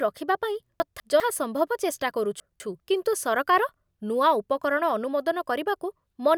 ରଖିବା ପାଇଁ ଯଥାସମ୍ଭବ ଚେଷ୍ଟା କରୁଛୁ, କିନ୍ତୁ ସରକାର ନୂଆ ଉପକରଣ ଅନୁମୋଦନ କରିବାକୁ